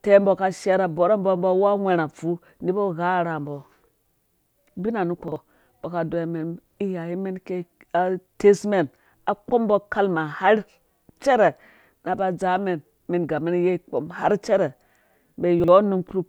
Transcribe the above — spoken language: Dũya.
unbɔ ka sheana bɔrhe mbɔ awu angwhɛrhafu nebu gha urhaa mbɔ bina nukpombɔka deyiwa mɛn iyyw mɛn ku atesmɛn kpɔm mbɔ kalma. har cɛrɛ nab dzaa mɛn menga ngga mɛn iyei kpɔm har cɛrɛ mɛn yɔ num kpurkpi